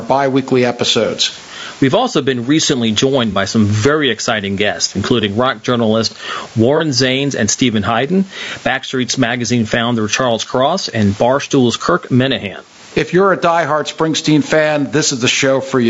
bi weekly episodes. We've also been recently joined by some very exciting guests, including rock journalist Warren Zanes and Steven Hyden, Backstreets magazine founder Charles Cross, and Barstool's Kirk Minihane. If you're a diehard Springsteen fan, this is the show for